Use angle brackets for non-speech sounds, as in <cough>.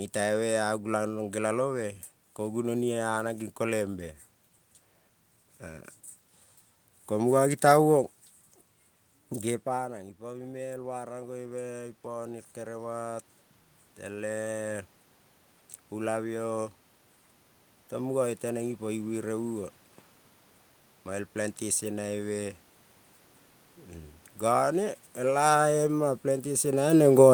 itai me ea gulang rong ngelalome tong mange ona ko a gulan rong nelalo me gunoi o anan ning kolebe <hesitation> e ko muno ni talaon nepanan i pine me el wara goi e ipone kerebat ele ulabio to muna tenen ipo ibuere muo uo mo el pi antation abe ngone ela plantation nen noal